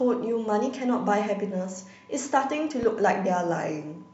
told you money cannot buy happiness is starting to look like they are lying